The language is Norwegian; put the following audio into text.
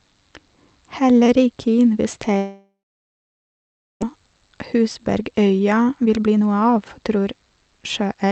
Heller ikke investeringene Husbergøya vil bli noe av, tror Skøelv.